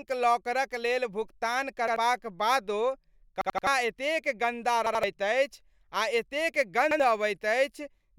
लॉकरक लेल भुगतान करबाक बादो, कमरा एतेक गन्दा रहैत अछि आ एतेक गन्ध अबैत अछि